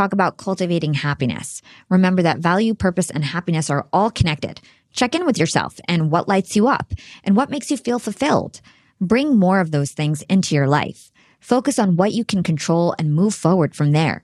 talk about cultivating happiness. Remember that value, purpose, and happiness are all connected. Check in with yourself and what lights you up and what makes you feel fulfilled. Bring more of those things into your life. Focus on what you can control and move forward from there.